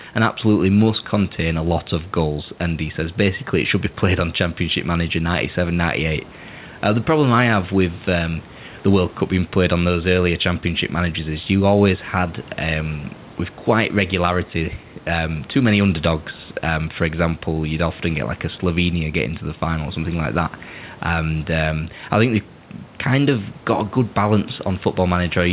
and absolutely must contain a lot of goals. And he says basically it should be played on Championship Manager 97 98. Uh, the problem I have with um, the World Cup being played on those earlier championship managers is you always had um, with quite regularity. Um, too many underdogs, um, for example, you'd often get like a Slovenia get into the final or something like that. And um, I think they kind of got a good balance on Football Manager. You